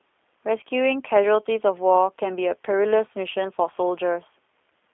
rescuing casualties of war can be a perilous mission for soldiers